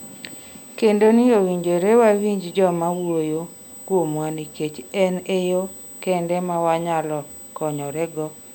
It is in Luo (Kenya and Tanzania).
Kendo ni owinjore wawinj joma wuoyo kuomwa nikech en e yo kende ma wanyalo konyorego